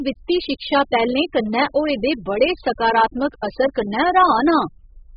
वित्ती शिक्षा पैह्‌लें कन्नै होए दे बड़े सकारात्मक असर कन्नै हैरान आं।